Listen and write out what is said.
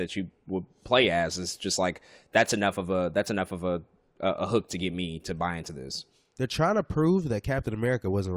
that you would play as is just like that's enough of a that's enough of a a hook to get me to buy into this. They're trying to prove that Captain America wasn't